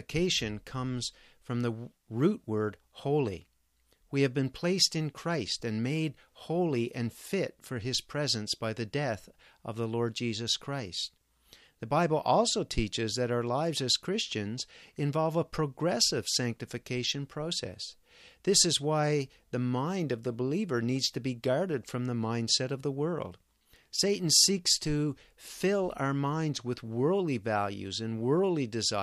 sanctification comes from the root word holy. We have been placed in Christ and made holy and fit for his presence by the death of the Lord Jesus Christ. The Bible also teaches that our lives as Christians involve a progressive sanctification process. This is why the mind of the believer needs to be guarded from the mindset of the world. Satan seeks to fill our minds with worldly values and worldly desires